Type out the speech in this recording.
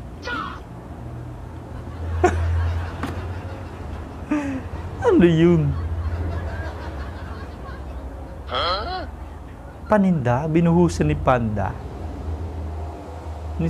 ano yun? Paninda? Binuhusan ni Panda? Ni